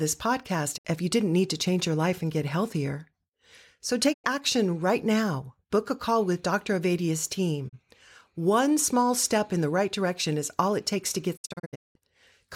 this podcast if you didn't need to change your life and get healthier. So take action right now. Book a call with Dr. Ovadia's team. One small step in the right direction is all it takes to get started.